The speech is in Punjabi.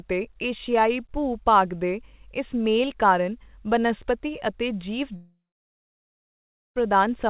ਅਤੇ ਏਸ਼ੀਆਈ ਭੂ ਭਾਗ ਦੇ ਇਸ ਮੇਲ ਕਾਰਨ, ਬਨਸਪਤੀ ਅਤੇ ਜੀਵ ਪ੍ਰਦਾਨ